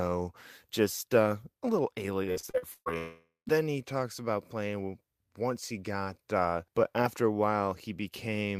just uh, a little alias there for you. then he talks about playing once he got uh, but after a while he became